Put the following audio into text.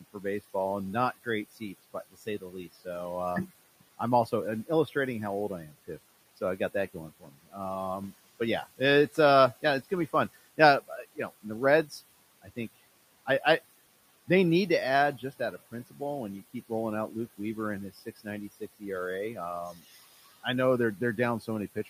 for baseball, not great seats, but to say the least. So uh, I'm also illustrating how old I am too. So I got that going for me. Um, but yeah, it's uh, yeah, it's gonna be fun. Yeah, uh, you know, the Reds, I think I, I they need to add just out of principle when you keep rolling out Luke Weaver and his 696 ERA. Um, I know they're they're down so many pitchers, but